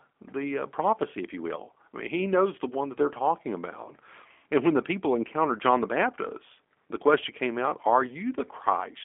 the uh, prophecy, if you will. I mean, he knows the one that they're talking about. And when the people encountered John the Baptist, the question came out Are you the Christ?